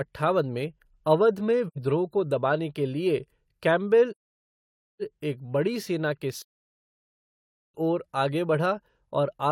अट्ठावन में, अवध में विद्रोह को दबाने के लिए कैंपबेल फिर एक बड़ी सेना के ओर आगे बढ़ा और